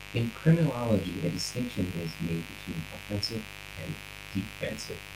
In criminology, a distinction is made between offensive and defensive